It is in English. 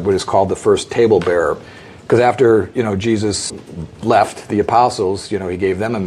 is called the first table bearer because after you know Jesus left the apostles, you know he gave them a